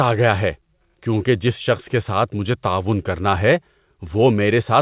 آ گیا ہے کیونکہ جس شخص کے ساتھ مجھے تعاون کرنا ہے وہ میرے ساتھ